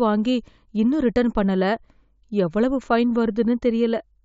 வாங்கி இன்னும் ரிட்டன் பண்ணல, எவ்வளவு ஃபைன் வருதுன்னு தெரியல.